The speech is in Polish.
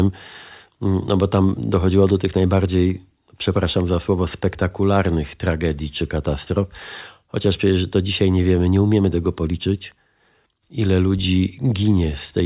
mm, no bo tam dochodziło do tych najbardziej, przepraszam za słowo, spektakularnych tragedii czy katastrof, chociaż przecież do dzisiaj nie wiemy, nie umiemy tego policzyć, ile ludzi ginie z tej